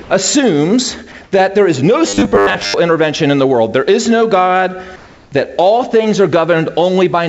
assumes that there is no supernatural intervention in the world, there is no God, that all things are governed only by